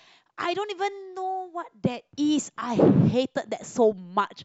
I don't even know what that is I hated that so much